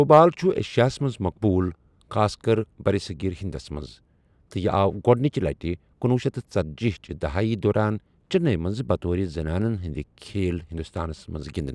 بال چھُ ایشیاہس منٛز مقبوُل ، خاص کر برصغیر ہندس منٛز ، تہٕ یہ آو گۄڑنِچہِ لٹہِ کنۄہ شیتھ ژتٔجی چہِ دہایی دوران چِننی منٛز بطور زنانن ہٕنٛدِ کھیل ہندوستانس منٛز گِنٛدنہٕ۔